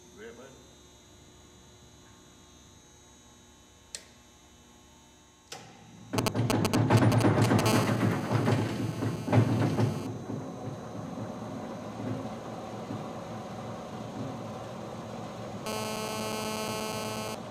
ribbon.